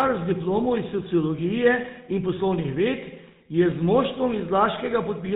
z diplomo iz sociologije in poslovnih ved je z moštvom iz Laškega podpisal